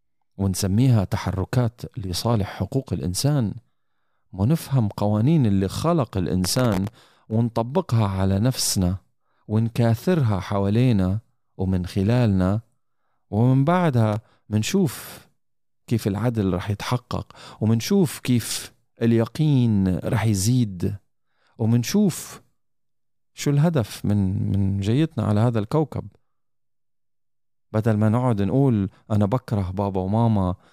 ونسميها تحركات لصالح حقوق الإنسان ونفهم قوانين اللي خلق الإنسان ونطبقها على نفسنا ونكاثرها حوالينا ومن خلالنا ومن بعدها منشوف كيف العدل رح يتحقق ومنشوف كيف اليقين رح يزيد ومنشوف شو الهدف من من جيتنا على هذا الكوكب بدل ما نقعد نقول انا بكره بابا وماما